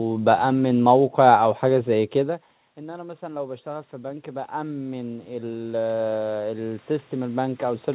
بامن موقع او حاجه زي كده ان انا مثلا لو بشتغل في بنك بامن ال- السيستم البنك او سيرفر